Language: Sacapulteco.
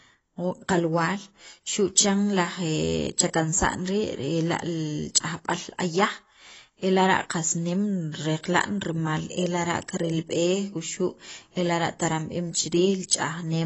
qalwaal xu' chan laj chakansa'n rii' ela' li ch'ajb'al ayaaj e lara' qas nem reqla'n rimal e lara' kirilb'ej wuxu' e lara' taranb'im chi riij li ch'ajneem